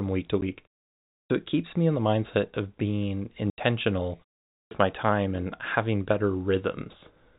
week to week. So it keeps me in the mindset of being intentional with my time and having better rhythms.